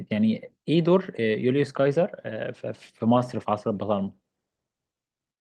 يعني ايه دور آه، يوليوس قيصر آه في في مصر في عصر البطالمة